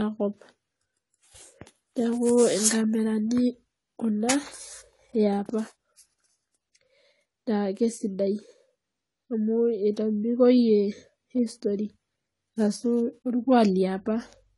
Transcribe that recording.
top niaku nkameranu kuna ee apa naa kesidai amu eitobikoyie history ashu orkuak Lee apa